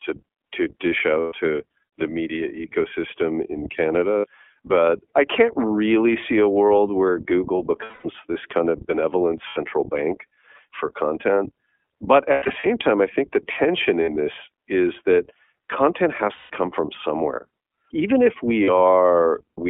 to to dish out to the media ecosystem in Canada. But I can't really see a world where Google becomes this kind of benevolent central bank for content. But at the same time, I think the tension in this is that content has come from somewhere. Even if we are, we